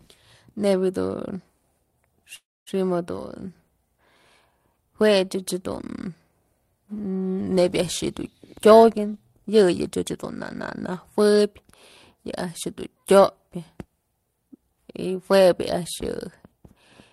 Nebyë dun xi'im jedun jue ëch jedun nebyë a'ax jedun tyokyën yëyëch ën dun na najuëb yë a'ax jedun tyopyë y jue bi'i a'ax yë